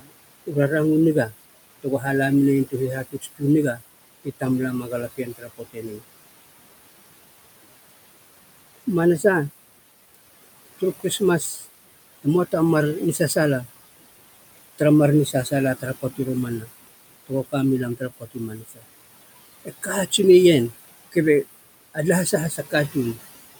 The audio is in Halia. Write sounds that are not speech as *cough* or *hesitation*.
*hesitation* u raranga u niga tego hala menien tu hihatutsia tu niga i tamlam a galapien tara poata eni. I manasa, turu krismas, e moa ta mar nisasaala tara mar nisasaala tara poata i romana tego ka meilam tara poata i manasa, e ka hats meien kabe a lahisa has a katuun